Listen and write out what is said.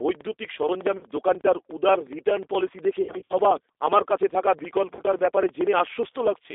বৈদ্যুতিক সরঞ্জামের দোকানটার উদার রিটার্ণ পলিসি দেখে আমি তো অবাক; আমার কাছে থাকা বিকল্পটার ব্যাপারে জেনে আশ্বস্ত লাগছে।